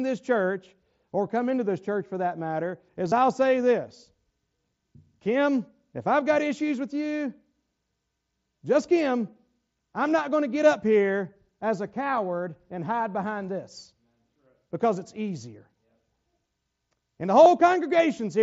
this church, or come into this church for that matter, is I'll say this Kim, if I've got issues with you, just Kim, I'm not going to get up here as a coward and hide behind this because it's easier. And the whole congregation's